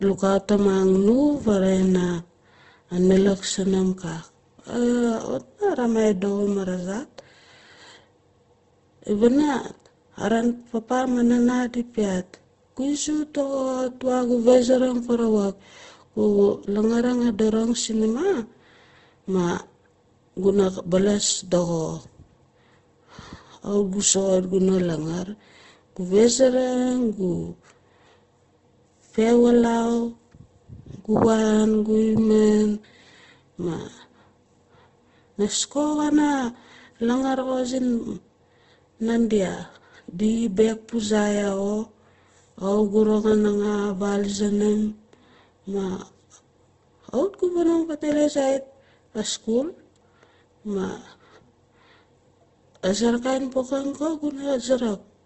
lukautim angnu varai analak sunum kaak kawit na ramai doxo marazart ivuna araan papa maan mama di piat gu izi doxo tua gu fezaring varawuk gu langaaring a doring sinima ma guna baalas doxo kawit gu soxot guna langaar gu fezaring gu fehwalau gu waan gu himin maan nis ko kana langaar sinandia di baayak puah ya xo ma kawit roxin ya avaal sunum maah kawit gu vanong fatele sait a skul. Azerekain pokang ko guna suruk